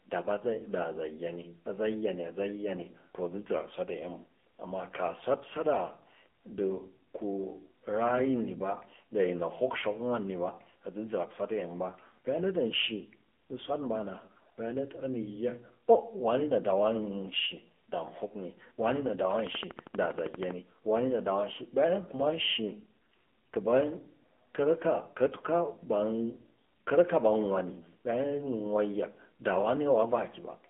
da a̱ za yya ni a̱ za yya ni, to a̱zizrak swat ui ayemi. Amma ku̱ a swat, swat a di ku na a̱yin ni ba, da̱ ayin na hok shok nwan ni ba, a̱zizrak swat ayoni ba. Bayenyei, a̱n shyi, n swat mba na, bayanyet a̱ni yya o, wani a̱n da wa n shyi da n hok ni, wani na da wa n shi da a̱ za yya ni, wani na da wa n shyi bayanyet kuma an shyi, kaluk ka ka, karek ka ba n nwo o ni, a wa ba ki ba,